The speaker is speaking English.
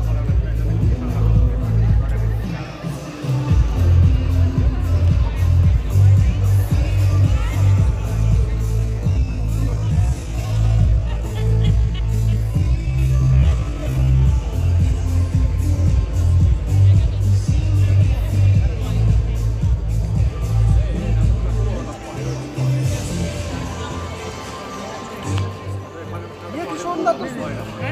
んだと思うよ。